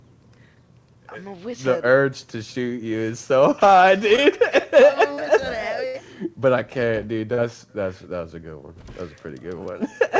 I'm a wizard. The urge to shoot you is so high, dude. I'm a wizard, heavy. But I can't, dude. That's that's that was a good one. That was a pretty good one.